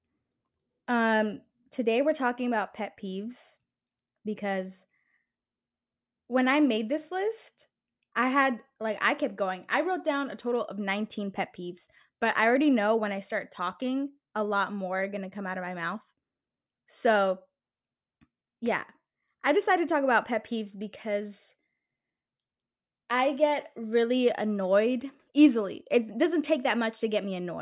Um, today we're talking about pet peeves because when I made this list, I had like I kept going. I wrote down a total of 19 pet peeves, but I already know when I start talking, a lot more are going to come out of my mouth. So, yeah. I decided to talk about pet peeves because I get really annoyed easily. It doesn't take that much to get me annoyed